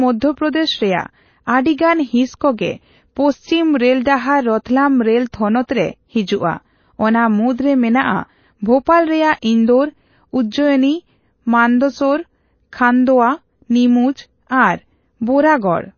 ᱯᱚᱫᱷᱳᱯᱨᱚᱫᱮᱥ ᱨᱮᱭᱟᱜ ᱟᱹᱰᱤ ᱜᱟᱱ ᱦᱤᱥ ᱠᱚᱜᱮ ᱯᱚᱪᱷᱤᱢ ᱨᱮᱞᱰᱟᱦᱟᱨ ᱨᱚᱛᱞᱟᱢ ᱨᱮᱞ ᱛᱷᱚᱱᱚᱛᱷ ᱨᱮ ᱦᱤᱡᱩᱜ ᱟ, ᱚᱱᱟ ᱢᱩᱫ ᱨᱮ ᱢᱮᱱᱟᱜ ᱟ ᱵᱷᱳᱯᱟᱞ ᱨᱮᱭᱟᱜ ᱤᱱᱫᱳᱨ, ᱩᱡᱡᱚᱭᱚᱱᱤ, ᱢᱟᱱᱫᱚᱥᱳᱨ, ᱠᱷᱟᱱᱫᱳᱭᱟ, ᱱᱤᱢᱩᱡ ᱟᱨ ᱵᱳᱨᱟᱜᱚᱲ ᱾